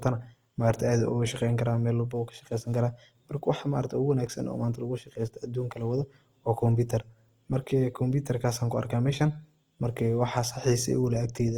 maaragtaye aad u ugashaqeyni kara mel walbu kashaqeysani kara, marka maaragti waxa ugu wanagsan oo manta lugushaqeysta adunka kalawado wa kumpitar, marka kompitarkas an kuarka meshan marka waxasa xiisa iguleh agteyda